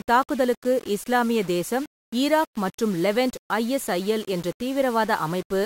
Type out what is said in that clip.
தாக்குதலுக்கு இஸ்லாமிய தேசம் ஈராக் மற்றும் லெவன்ட் (ஐஎஸ்ஐஎல்) என்ற தீவிரவாத அமைப்பு